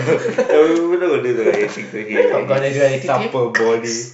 we are not going to do anything to him and his supper body